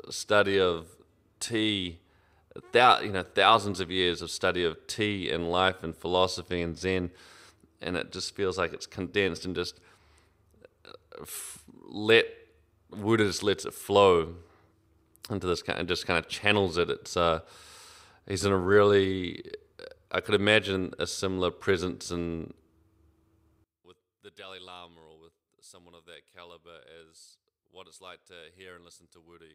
study of tea you know thousands of years of study of tea and life and philosophy and zen and it just feels like it's condensed and just uh, let Wu De just lets it flow into this kind and of, just kind of channels it. It's uh, he's in a really I could imagine a similar presence in with the Dalai Lama or with someone of that caliber as what it's like to hear and listen to Wu De. You